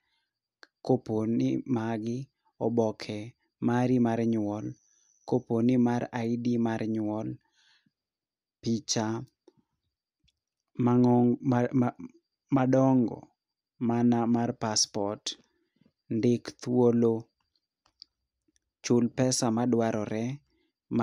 koponi magi oboke mari mar nyuol. Koponi mar ID mar nyuol, picha mang'o ma madongo mana mar paspot, ndik thuolo, chul pesa madwarore